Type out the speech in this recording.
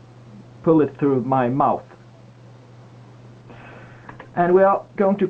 pull it through my mouth. And we are going to